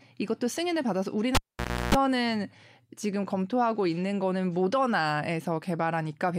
이것도 승인을 받아서 우리나라에서 우선은 지금 검토하고 있는 거는 모더나에서 개발한 이가